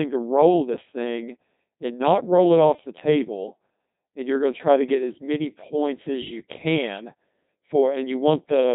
to roll this thing and not roll it off the table and you're going to try to get as many points as you can for and you want the